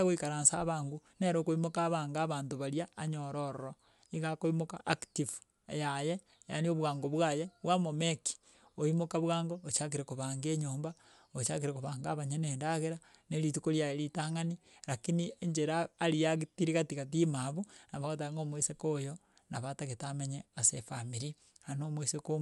agoikaransa abangwe, nere okoimoka abange abanto baria, anyora ororo, iga akoimoka active, yaye yaani obwango bwaye bwamomeki oimoka bwango ochakire kobanga enyomba, ochakire kobanga abanyene endagera na erituko riaye ritang'ani lakini enchera ari actiri gatigati imabu, nabo ogoteba ng'a omoiseke oyo, nabo atagete amenye ase efamiri naende omoiseke